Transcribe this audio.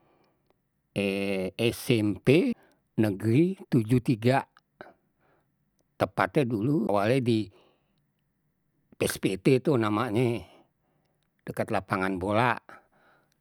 SMP negeri 73 tepatnye dl awalnye di pspt tu namanye dekat lapangan bola,